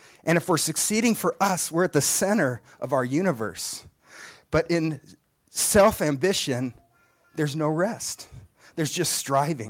And if we're succeeding for us, we're at the center of our universe. But in self ambition, there's no rest, there's just striving.